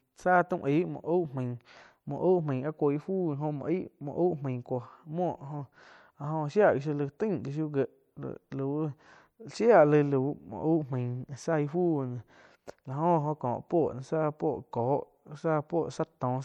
záh taum muoh au main, muoh au main áh kuoh íh fu, jóh muo ai muoh main kuoh muoh góh áh joh shia gi shiu laig, shiá gi shiuh gieh, shia laih lau muoh au main záh ih fuu no, láh go gi oh kóh záh puoh kóh, záh puoh záh toh